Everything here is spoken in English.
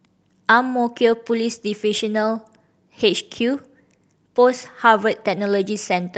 Ang Mo Kio Police Divisional H Q Post Harvest Technology Centre